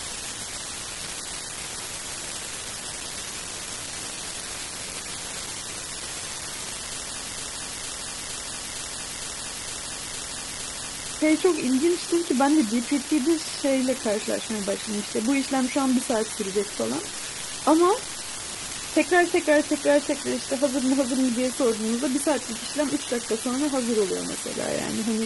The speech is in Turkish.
şey çok ilginçtir ki ben de GPT'de şeyle karşılaşmaya başladım İşte bu işlem şu an bir saat sürecek falan. Ama tekrar tekrar tekrar tekrar işte hazır mı hazır mı diye sorduğunuzda bir saatlik işlem 3 dakika sonra hazır oluyor mesela yani hani